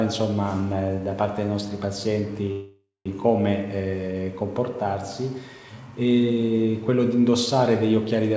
insomma, da parte dei nostri pazienti come eh, comportarsi e quello di indossare degli occhiali da